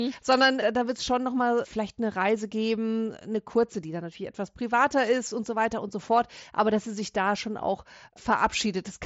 Mhm. sondern äh, da wird es schon nochmal vielleicht eine Reise geben, eine kurze, die dann natürlich etwas privater ist und so weiter und so fort, aber dass sie sich da schon auch verabschiedet, das